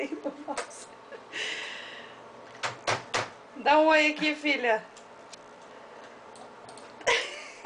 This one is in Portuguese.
aí, nossa. Dá um oi aqui, filha.